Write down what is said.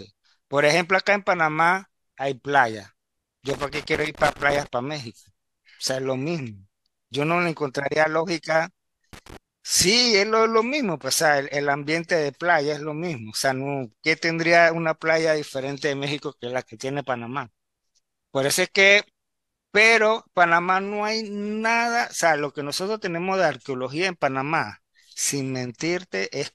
Por ejemplo, acá en Panamá hay playa. ¿Yo para qué quiero ir para playas para México? O sea, es lo mismo. Yo no le encontraría lógica. Sí, es lo, lo mismo, pues, o sea, el, el ambiente de playa es lo mismo. O sea, no, ¿qué tendría una playa diferente de México que la que tiene Panamá? Por eso es que, pero Panamá no hay nada, o sea, lo que nosotros tenemos de arqueología en Panamá, sin mentirte, es